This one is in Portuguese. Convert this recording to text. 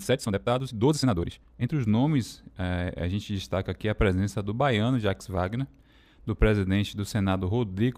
27 são deputados e 12 senadores. Entre os nomes, é, a gente destaca aqui a presença do baiano Jacques Wagner, do presidente do Senado Rodrigo